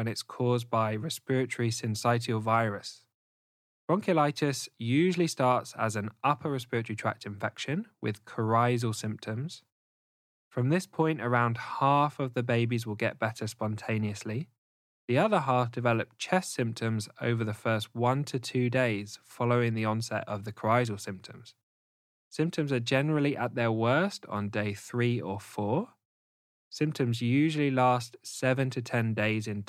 when it's caused by respiratory syncytial virus. Bronchiolitis usually starts as an upper respiratory tract infection with coryzal symptoms. From this point, around half of the babies will get better spontaneously, the other half developed chest symptoms over the first one to two days following the onset of the coryzal symptoms. Symptoms are generally at their worst on day three or four. Symptoms usually last seven to 10 days in